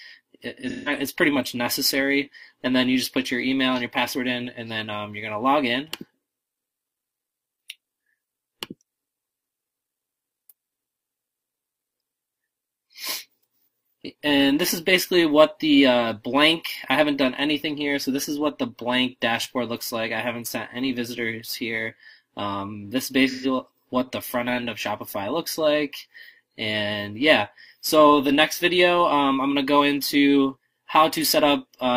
it's of, it's pretty much necessary. And then you just put your email and your password in, and then um, you're gonna log in. And this is basically what the uh, blank, I haven't done anything here, so this is what the blank dashboard looks like. I haven't sent any visitors here. Um, this is basically what the front end of Shopify looks like. And yeah, so the next video, um, I'm going to go into how to set up